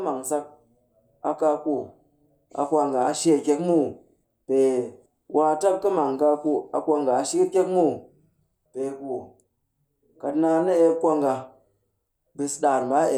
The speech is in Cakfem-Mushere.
mang sak a kaa ku, a kwaanga a shee kyek muw. Pee, waa tap ka mang kaaku a kwaanga a shikit kyek muw. Peeku kat naan ni eep kwaanga, bis daar mbaa